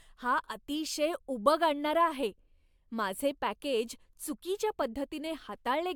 हा अतिशय उबग आणणारा आहे. माझे पॅकेज चुकीच्या पद्धतीने हाताळले